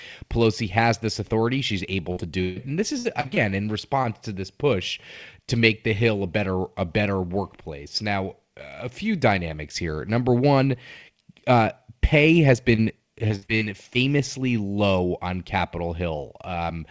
Pelosi has this authority. She's able to do it. And this is, again, in response to this push to make the Hill a better, a better workplace. Now, a few dynamics here. Number one, uh, pay has been has been famously low on Capitol Hill. Um,